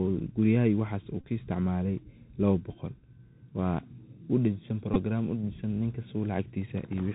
guryaha iyo waxas ka isticmalaay laba boqol waa progaram uu dajisan ninka sidha uu lacagtisa iyo